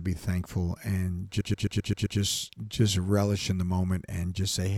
be thankful and just just relish in the moment and just say, "Hey,